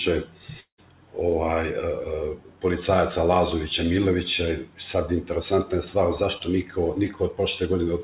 ovaj uh, policajaca Lazovića Milovića sad interesantna je stvar zašto niko, niko od prošle godine od,